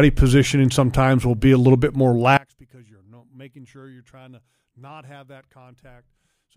positioning sometimes will be a little bit more lax because you're not making sure you're trying to not have that contact. So